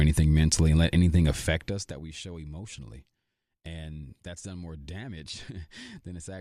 anything mentally and let anything affect us that we show emotionally. And that's done more damage than it's